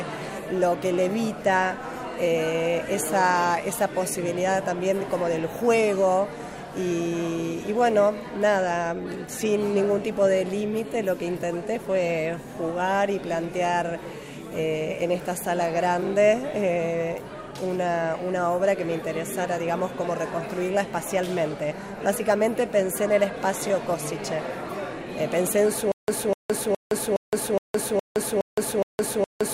lo que levita, eh, esa, esa posibilidad también como del juego. Y, bueno, nada, sin ningún tipo de límite, lo que intenté fue jugar y plantear eh, en esta sala grande una, obra que me interesara, digamos, como reconstruirla espacialmente. Básicamente pensé en el espacio Cosiche. Eh, pensé en su